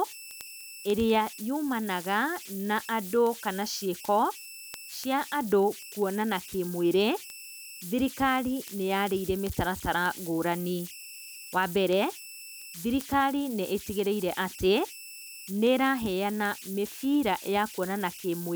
ĩrĩa yumanaga na andũ kana ciĩko cia andũ kuonana kĩmwĩrĩ, thirikari nĩyarĩire mĩtaratara ngũrani, wa mbere, thirikari nĩ itigĩrĩire atĩ, nĩĩraheana mĩbira ya kuonana kĩmwĩrĩ